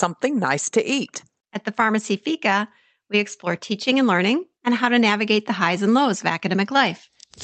something nice to eat. At the Pharmacy Fika, we explore teaching and learning and how to navigate the highs and lows of academic life.